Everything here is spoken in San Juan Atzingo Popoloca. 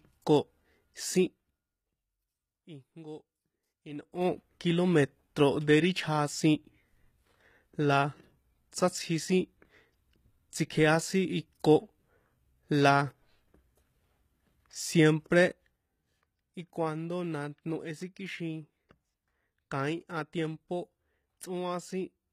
sátsjiko sin ijnko inꞌó kilómetro de ri chjasin la sátsji sin tsikjea sin iko la siempre y cuando na nohe sin kaíha tiempo tsꞌóan sin